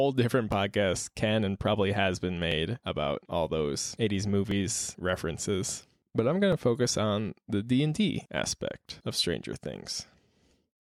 whole different podcast can and probably has been made about all those 80s movies references but I'm going to focus on the D&D aspect of Stranger Things.